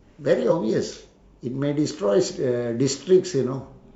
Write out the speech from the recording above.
very obvious it might destroys uh districts you know